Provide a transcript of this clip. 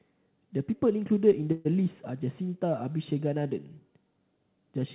the people included in the list are Jacintha Abisheganaden